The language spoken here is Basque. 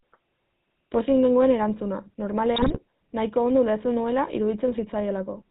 Pozik nengoen erantzuna, normalean, nahiko ondo ulertzen nuela iruditzen zitzaidalako.